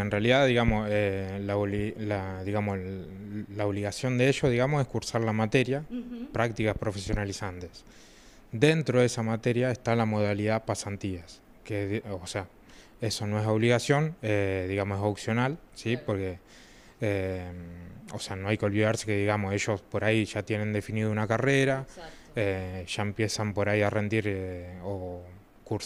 en realidad, digamos, eh, la, digamos la obligación de ellos, digamos, es cursar la materia, prácticas profesionalizantes. Dentro de esa materia está la modalidad pasantías, que, o sea, eso no es obligación, eh, digamos, es opcional, ¿sí? Porque, eh, o sea, no hay que olvidarse que, digamos, ellos por ahí ya tienen definido una carrera, ya empiezan por ahí a rendir o cursar